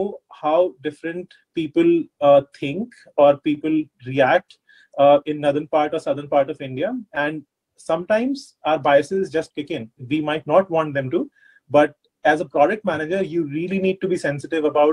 how different people uh, think or people react uh, in northern part or southern part of India. And sometimes our biases just kick in. We might not want them to, but as a product manager, you really need to be sensitive about